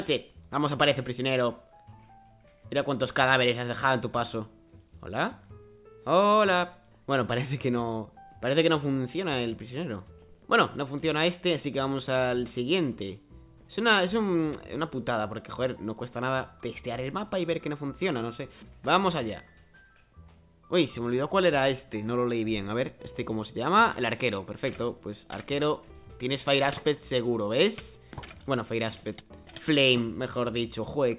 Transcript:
noche. Vamos, aparece, prisionero. Mira cuántos cadáveres has dejado en tu paso. ¿Hola? ¡Hola! Bueno, parece que no... Parece que no funciona el prisionero. Bueno, no funciona este, así que vamos al siguiente. Es una, es una putada, porque, joder, no cuesta nada testear el mapa y ver que no funciona, no sé. Vamos allá. Uy, se me olvidó cuál era este, no lo leí bien. A ver, este, ¿cómo se llama? El arquero, perfecto. Pues, arquero, tienes Fire Aspect seguro, ¿ves? Bueno, Fire Aspect. Flame, mejor dicho. Joder,